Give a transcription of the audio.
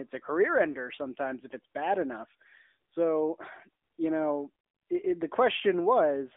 it's a career ender sometimes if it's bad enough. So, you know, it, it, the question was